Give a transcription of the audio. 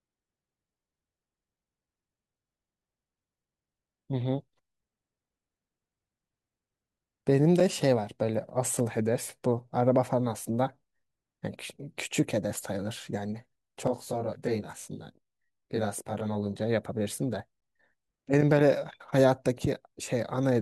Hı hı. Benim de şey var böyle asıl hedef bu. Araba falan aslında yani küç- küçük hedef sayılır yani. Çok zor değil aslında. Biraz paran olunca yapabilirsin de. Benim böyle hayattaki şey ana